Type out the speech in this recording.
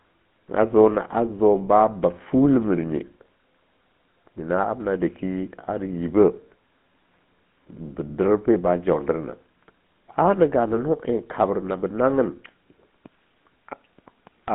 azo na a zo ba ba fuli mernye, ney amna a deki ar yibeh be der en ba jaunder na, ana ganano en kabre nabe nangin